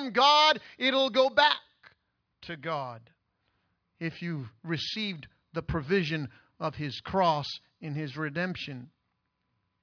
God, it'll go back to God if you have received the provision of his cross in his redemption.